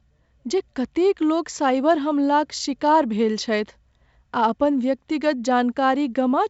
जे कतेक लोक साइबर हमलाक शिकार भेल छथि आ अपन व्यक्तिगत जानकारी गमा